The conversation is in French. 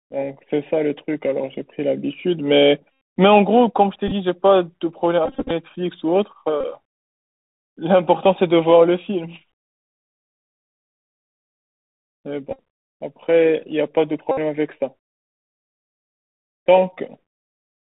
Donc c'est ça le truc. Alors j'ai pris l'habitude, mais mais en gros, comme je t'ai dit, j'ai pas de problème avec Netflix ou autre. Euh, l'important c'est de voir le film. Mais bon, après il n'y a pas de problème avec ça. Tant